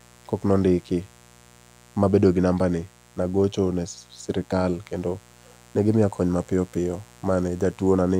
pok nondiki, mabedo gi namba ni, nagocho ne sirkal kendo ne gimiya kony mapiyo piyo mane jatuo na ni